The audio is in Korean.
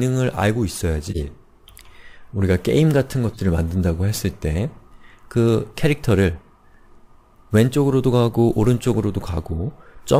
기능을 알고 있어야지 우리가 게임 같은 것들을 만든다고 했을 때 그 캐릭터를 왼쪽으로도 가고 오른쪽으로도 가고